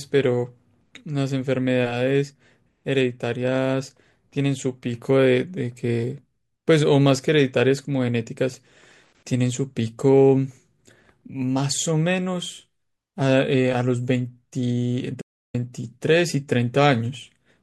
pero las enfermedades hereditarias tienen su pico de, de que, pues, o más que hereditarias como genéticas, tienen su pico. más o menos a, eh, a los 20, entre 23 y 30 años.